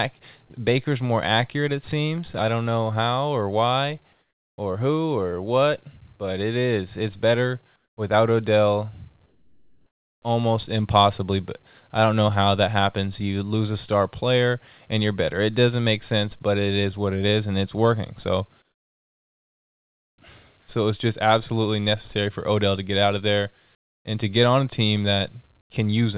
ac- Baker's more accurate. It seems I don't know how or why, or who or what, but it is. It's better without Odell. Almost impossibly, but I don't know how that happens. You lose a star player and you're better. It doesn't make sense, but it is what it is, and it's working. So so it was just absolutely necessary for Odell to get out of there and to get on a team that can use